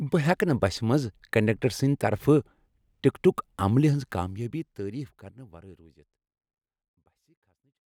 بہٕ ہیٚکہٕ نہٕ بسہِ منٛز کنڈکٹر سٕنٛدۍ طرفہٕ ٹکٹُک عملہِ ہنٛز کامیٲبی تعریف کرنہٕ ورٲے رُوزتھ۔ بسہِ کھسنٕچ